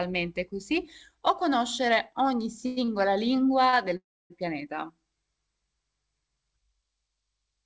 verbalmente così, o conoscere ogni singola lingua del pianeta?